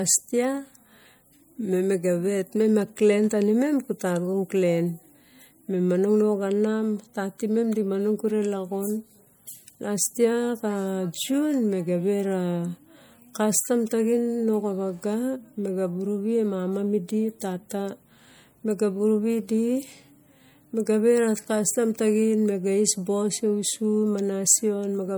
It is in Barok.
yia, em mega vat ma clan tanim kutare clan, e mononog no kainim tatim di aro yure lakon las yia a juare maga vera kistam tagim, no a vaga mega buru ve mama medi, tata me ga bumudi maga veira kastium lagine mega gius boo so usu ma na se on maga